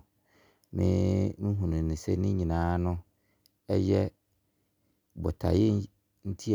menhunu ne sɛ nyinaa no. Ɛyɛ botaeɛ nti